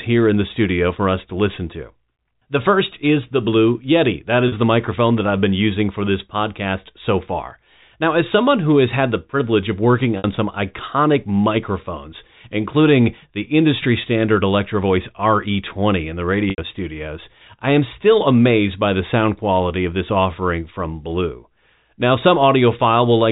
here in the studio for us to listen to. The first is the Blue Yeti. That is the microphone that I've been using for this podcast so far. Now, as someone who has had the privilege of working on some iconic microphones, including the industry standard Electrovoice RE20 in the radio studios, I am still amazed by the sound quality of this offering from Blue. Now, some audiophile will